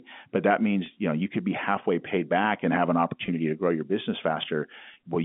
but that means, you know, you could be halfway paid back and have an opportunity to grow your business faster. Well,